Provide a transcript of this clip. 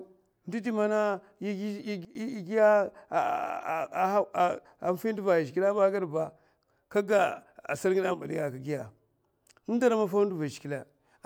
skwi man di man yè fi nduva a zhigilè a